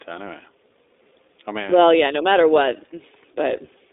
anyway. I mean. Well, yeah. No matter what, but